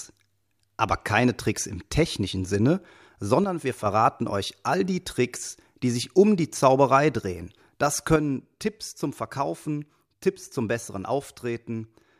aber keine Tricks im technischen Sinne, sondern wir verraten euch all die Tricks, die sich um die Zauberei drehen. Das können Tipps zum Verkaufen, Tipps zum besseren Auftreten,